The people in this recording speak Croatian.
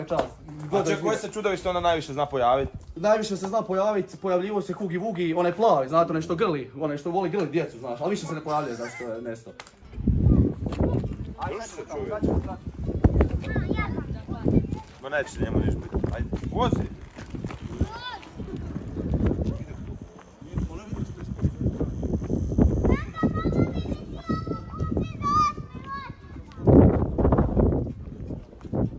čast. A koje se čudovište ona najviše zna pojaviti? Najviše se zna pojaviti, pojavljivo se Hugi Vugi, one plavi, znate, one što grli, One što voli grli djecu, znaš, ali više se ne pojavljuje za je mjesto. Ma biti, ajde, vozi!